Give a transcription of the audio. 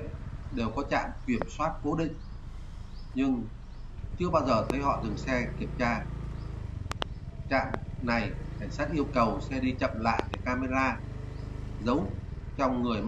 đều có trạm kiểm soát cố định nhưng chưa bao giờ thấy họ dừng xe kiểm tra trạm này cảnh sát yêu cầu xe đi chậm lại để camera giấu trong người